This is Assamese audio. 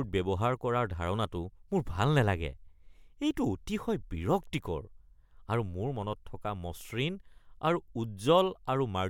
ব্যৱহাৰ কৰাৰ ধাৰণাটো মোৰ ভাল নালাগে। এইটো অতিশয় বিৰক্তিকৰ আৰু মোৰ মনত থকা মসৃণ আৰু উজ্জ্বল আৰু